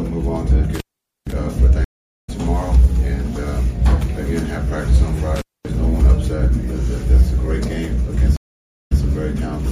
we move on to uh, for Thanksgiving tomorrow, and uh, again have practice on Friday. There's no one upset. That's a great game against a very talented